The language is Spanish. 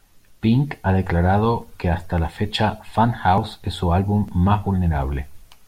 Pink ha declarado que hasta la fecha "Funhouse" es su álbum más vulnerable.